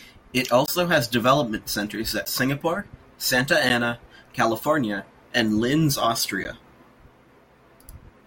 It also has development centers at Singapore, Santa Ana, California, and Linz, Austria.